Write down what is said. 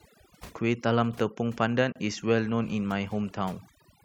Kueh Talam Tepong Pandan is well known in my hometown